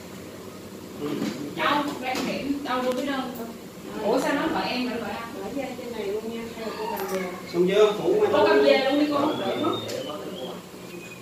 đâu đang điểm đâu đâu biết đâu ủa sao nó gọi em mà gọi anh gọi với trên này luôn nha hay là cô cầm về xong chưa mà tôi cầm về luôn